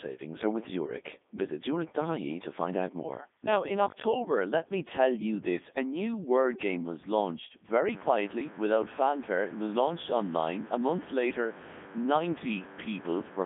savings are with Zurich. Visit zurich.ie to find out more. Now, in October, let me tell you this a new word game was launched very quietly, without fanfare. It was launched online. A month later, 90 people were